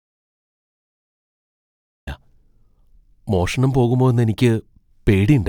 മോഷണം പോകുമോന്നെനിക്ക് പേടീണ്ട്.